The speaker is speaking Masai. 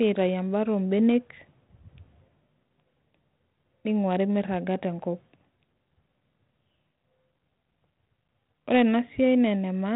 aitayu ebata oobenek, ningurari miraga te nkop. ore ena siai naa ene